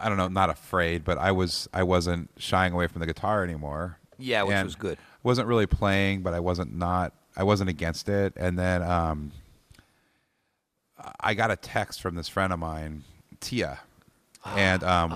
I don't know, not afraid, but I was. I wasn't shying away from the guitar anymore. Yeah, which and was good. wasn't really playing, but I wasn't not. I wasn't against it. And then um, I got a text from this friend of mine, Tia, And um,